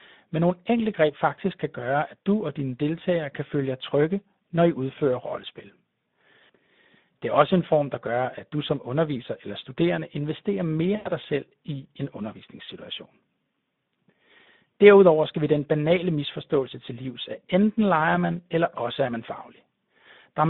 med nogle enkle greb faktisk kan gøre, at du og dine deltagere kan følge jer trygge, når I udfører rollespil. Det er også en form, der gør, at du som underviser eller studerende investerer mere dig selv i en undervisningssituation. Derudover skal vi den banale misforståelse til livs, at enten leger man, eller også er man faglig.